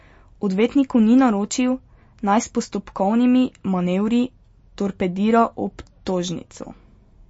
Odvetniku ni naročil, naj s postopkovnimi manevri torpedira obtožnico.